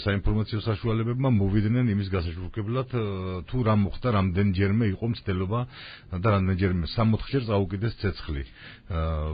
საინფორმაციო საშუალებებმა მოვიდნენ იმის გასაშუქებლად, თუ რა მოხდა, რამდენჯერმე იყო დაიწყო მცდელობა და რამდენჯერ 60-ჯერ წაუკიდეს ცეცხლი.